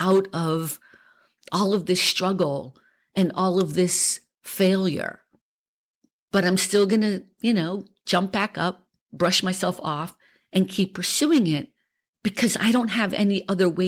out of all of this struggle and all of this failure. But I'm still going to, you know, jump back up, brush myself off and keep pursuing it because I don't have any other way